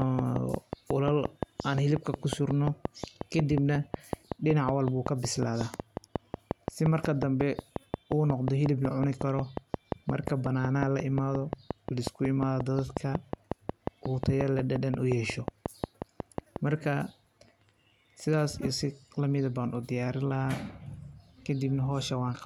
ulal aan hilibka kusurno, kadibna dhinac walbuu ka bisladaa, si marka dambe uu noqdo hilib la cuni karo ,marka banaanaha la imaaado ,lisku imaado dadadka .Oo taya leh dhadhan u yeesho .Markaa sidaas iyo si lamideh baan u diyaaarin lahaa ,kadibne howshan waan